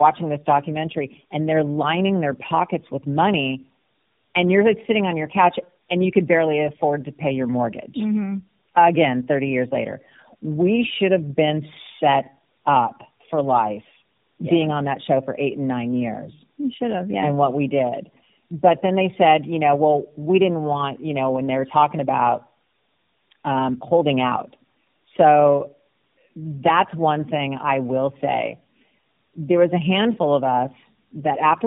watching this documentary and they're lining their pockets with money and you're like sitting on your couch and you could barely afford to pay your mortgage mm-hmm. again 30 years later we should have been set up for life yeah. being on that show for eight and nine years you should have yeah and what we did but then they said you know well we didn't want you know when they were talking about um, holding out so that's one thing I will say. There was a handful of us that after